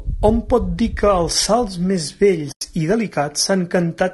hom pot dir que els salms més bells i delicats s'han cantat